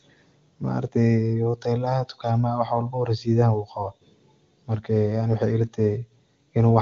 maargtahay iyo hootelaha wax walbo marka Ani waxay ilatahay inu